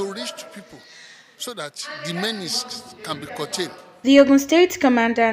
to reach people so that the menace can be curtailed. The Ogun State Commandant